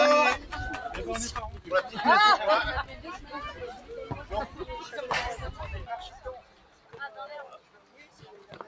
On prend